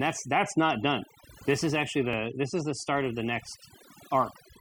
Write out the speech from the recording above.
that's that's not done. This is actually the this is the start of the next arc,